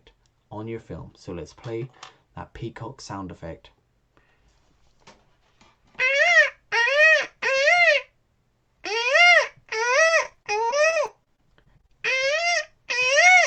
on your film. So let's play that peacock sound effect.